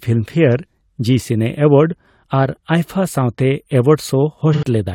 Filmfare, Zee cine awards ᱟᱨ ᱟᱭᱯᱷᱟ ᱥᱟᱣᱛᱮ award show host ᱞᱮᱫᱟᱭ